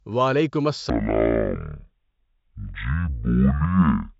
وعلیکم السّلام، جی بولیے